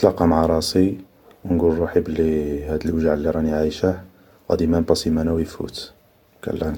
نتلاقا معا راسي و نقول روحي بلي هاد وجع غادي مام با سيمانا و يفوت, مكان لاه